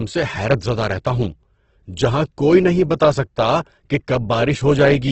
سے حیرت زدہ رہتا ہوں جہاں کوئی نہیں بتا سکتا کہ کب بارش ہو جائے گی۔